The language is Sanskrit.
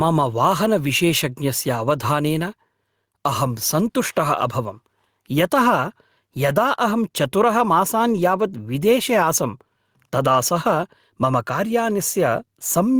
मम वाहनविशेषज्ञस्य अवधानेन अहं सन्तुष्टः अभवं यतः यदा अहं चतुरः मासान् यावत् विदेशे आसं तदा सः मम कार्यानस्य सम्यक्